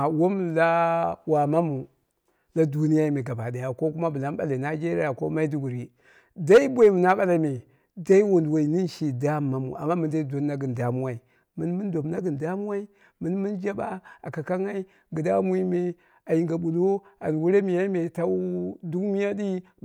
wom la wamamu la duniyai me gaba daya ko kuma bɨla mɨ bale nigeria ko maiduguri dai boi mɨ na ɓalai me dai won duwoi nini shi dammamu amma mindei donna gɨn damuwai mɨni mɨn domana gɨn damuwai, mɨnɨ mɨn jaɓa aka kangghai kɨdda mui me a ying ɓullo au wore myai me tawu duu miya ɗi